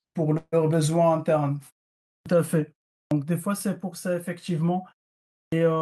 pour leurs besoins internes. à fait. Donc, des fois, c'est pour ça, effectivement. Et